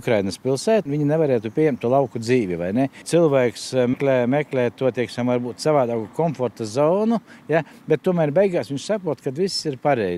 Ukrainas pilsētām, un viņi nevarētu pieņemt to lauku dzīvi, vai ne? Cilvēks eh, meklē, meklē to, tieksim, varbūt savādāku komforta zonu, ja? bet tomēr beigās viņš saprot, ka viss ir pareizi,